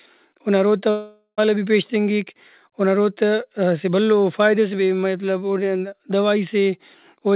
اونا روتہ مالہ بھی پیشتنگک اونا روتہ اسہ بھلو فائدہ ئس بھی مطلب اوٹی ہندا دوائی سے اودے